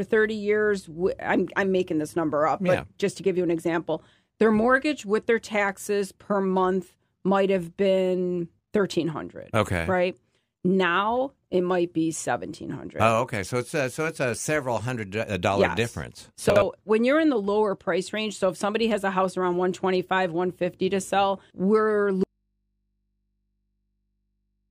30 years I'm, I'm making this number up but yeah. just to give you an example their mortgage with their taxes per month might have been 1300 okay right now it might be seventeen hundred. Oh, okay. So it's a, so it's a several hundred uh, dollar yes. difference. So, so, when you're in the lower price range, so if somebody has a house around one twenty five, one fifty to sell, we're losing getting